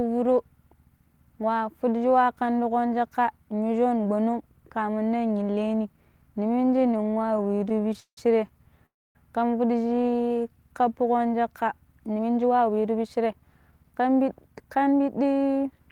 furu nuwa fudu nwa kaɗuƙon jakka yuwa shono gɓonom kafin nan nin inlemi ni minji n wa wireni bishire ƙan kudishi kafuƙon jaka ka niminji wa wiru bishire kam ɓi ƙam ɓiɗi